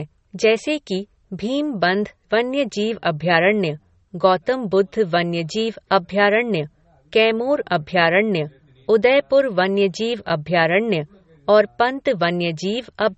जैसे कि भीमबंध वन्यजीव अभयारण्य, गौतम बुद्ध वन्यजीव अभयारण्य, कैमूर अभयारण्य, उदयपुर वन्यजीव अभयारण्य और पंत वन्यजीव